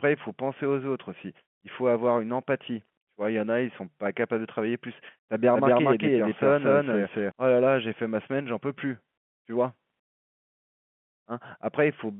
après, il faut penser aux autres aussi. Il faut avoir une empathie. Tu vois, il y en a, ils sont pas capables de travailler plus. T'as bien remarqué, il y a des personnes, euh, c'est oh là là, j'ai fait ma semaine, j'en peux plus. Tu vois? hein. Après, il faut